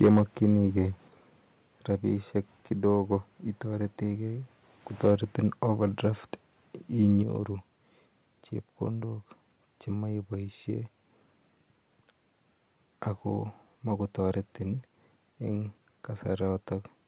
komokchigee rabisiek kidogo itoretekee, kotoretin overdraft inyoru chepkondok chemoe iboisien akomokotoretun en kasaraton